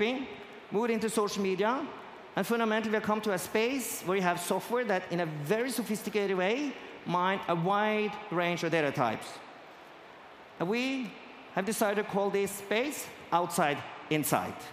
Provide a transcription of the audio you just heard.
clipping, moved into social media, and fundamentally we come to a space where you have software that in a very sophisticated way mine a wide range of data types. And we have decided to call this space outside insight."